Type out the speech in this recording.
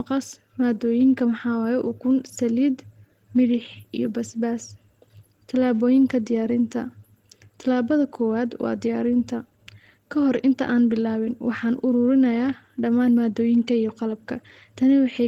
maqaas madoyinka maxaa waye ukuun, saliid, miliix iyo basbas, tilaboyinka diyarinta, tilabada kowaad waa diyarinte, Kahoree inta an bilawiin waxan arurinaya daman madoyinkeyga qalabka, taney wexee